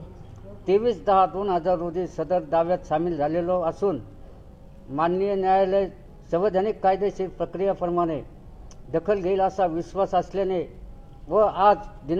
तेवीस दहा दोन हजार रोजी सदर दाव्यात सामील झालेलो असून माननीय न्यायालय संवैधानिक कायदेशीर प्रक्रियाप्रमाणे दखल घेईल असा विश्वास असल्याने व आज